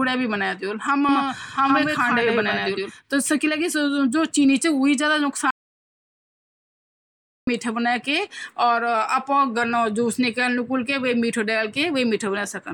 Fried chicken, माछा chips, tacos, burger, कोदा मोमो, कोदा डोसा, आदि।